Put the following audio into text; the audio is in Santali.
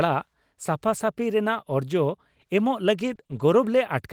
ᱥᱟᱯᱟᱥᱟᱹᱯᱷᱤ ᱨᱮᱱᱟᱜ ᱚᱨᱡᱚ ᱮᱢᱚᱜ ᱞᱟᱹᱜᱤᱫ ᱜᱚᱨᱚᱵ ᱞᱮ ᱟᱴᱠᱟᱨ